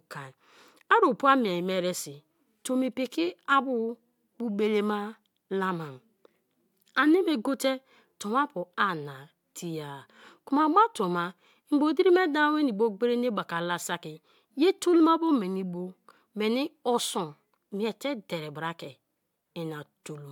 kon; a opua mie me eresi tomi piki a bu bu belema la mam. Anime gote tonwa-puaina tiea kma ma tuoma i bo dirime dawo nwenii gberina baka la saki; ye tolomabo meni bo meni osun ye te dere bra ke ina toloma;